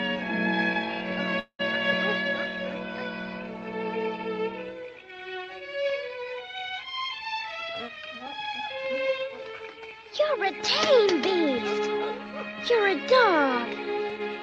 You're a tame beast. You're a dog.